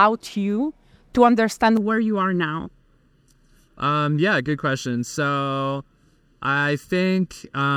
about you to understand where you are now? Um, yeah, good question. So I think, um,